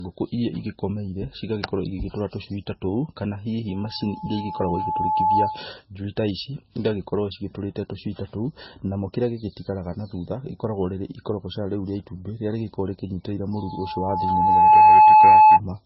ngũkũ iria igĩkomeire cigagĩkorwo igĩgĩtũra tũcui ta tou, kana hihi macini iria igĩkoragwo igĩtũrĩkithia njui ta ici, igagĩkorwo cigĩtũrĩte tũcui ta tou, namo kĩrĩa gĩgĩtigaraga na thutha gĩgĩkoragwo rĩrĩ ikorogoca rĩu rĩa itumbĩ rĩrĩa gĩgĩkoragwo rĩkĩnyitĩrĩire mũruru ũcio wa thĩ-inĩ nĩ getha ndũgagĩtuĩke wa kuma.